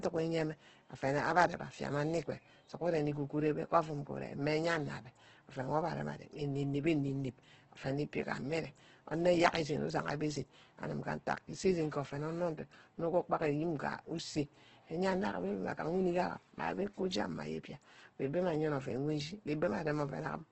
oduck eyembe abbe arep affia beh sughuren igurowo ke ouum good mme ayan-nnabe oven wor abe arem arem eneb-eneb oven ebi ke ami ere onor eyack esen ushigabie esene anim ke intack ise esene ke oven onor ndey omor kpak ayim mba useh, ayan-anim mma agaha enik am, abebe mma ayene oven wor nchi, mma erem oven